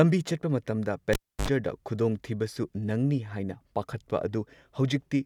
ꯂꯝꯕꯤ ꯆꯠꯄ ꯃꯇꯝꯗ ꯄꯦꯁꯦꯟꯖꯔꯗ ꯈꯨꯗꯣꯡꯊꯤꯕꯁꯨ ꯅꯪꯅꯤ ꯍꯥꯏꯅ ꯄꯥꯈꯠꯄ ꯑꯗꯨ ꯍꯧꯖꯤꯛꯇꯤ